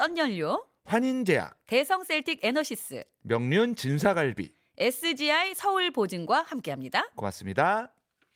썬연료. 환인제약. 대성셀틱 에너시스. 명륜 진사갈비. SGI 서울보증과 함께합니다. 고맙습니다.